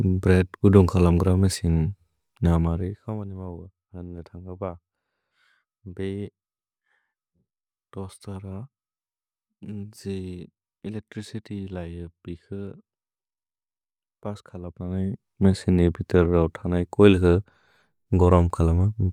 Breath गुदुन्ग् खलम् ग्र मेसिन् न मारे कौमने मौअ, अद्ने थन्ग ब। भे तोस्तर् र जे एलेक्त्रिचित्य् लै पिह पस् खलपनने मेसिने पितेर् रओ थनै कोएल् ग्र गोरम् खलम।